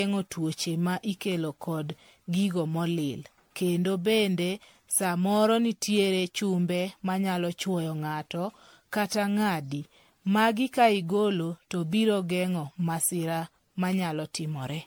geng'o twoche ma ikelo kod gigo molil. Kendo bende samoro nitiere chumbe manyalo chwoyo ng'ato kata ng'adi, magi ka igolo to biro geng'o masira manyalo timore.